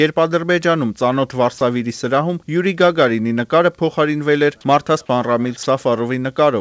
երբ Ադրբեջանում ծանոթ Վարսավիրի սրահում Յուրի Գագարինի նկարը փոխարինվել էր մարդասպան Ռամիլ Սաֆարովի նկարով,